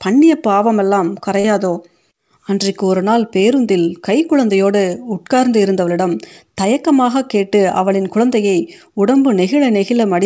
பண்ணிய பாவமெல்லாம் கரையாதோ அன்றைக்கு ஒரு நாள் பேருந்தில் கை குழந்தையோடு உட்கார்ந்து இருந்தவளிடம் தயக்கமாக கேட்டு அவளின் குழந்தையை உடம்பு நெகிழ நெகிழ